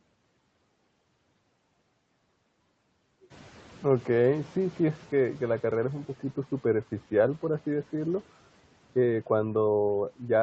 Ok, sí, sí es que, que la carrera es un poquito superficial, por así decirlo, que cuando ya